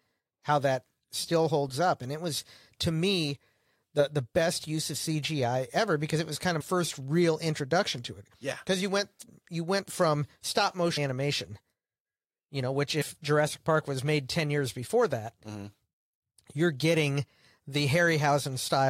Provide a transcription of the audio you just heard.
how that still holds up. And it was, to me, the, the best use of CGI ever because it was kind of first real introduction to it. Yeah. Because you went you went from stop motion animation, you know, which if Jurassic Park was made ten years before that, mm you're getting the Harryhausen style